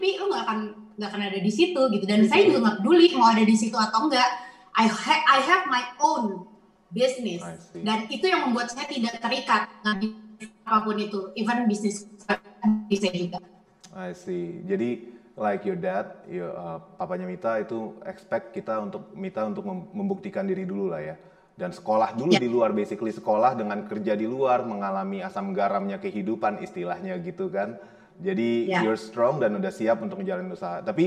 mimpi lu nggak akan nggak akan ada di situ gitu dan iya, saya iya. juga nggak peduli mau ada di situ atau enggak I ha I have my own business dan itu yang membuat saya tidak terikat apapun itu even bisnis saya juga I see jadi like your dad your, uh, papanya Mita itu expect kita untuk Mita untuk membuktikan diri dulu lah ya dan sekolah dulu yeah. di luar basically sekolah dengan kerja di luar mengalami asam garamnya kehidupan istilahnya gitu kan jadi yeah. you're strong dan udah siap untuk ngejalanin usaha.